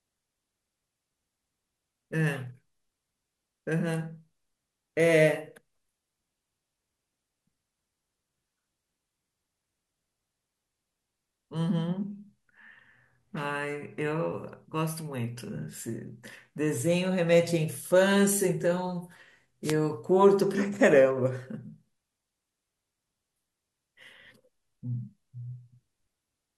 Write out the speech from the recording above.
É, aham, é, uhum. Ai, eu gosto muito. Esse desenho remete à infância, então eu curto pra caramba.